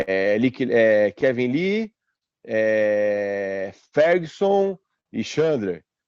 é, é, é Kevin Lee, é, Ferguson, e Chandler,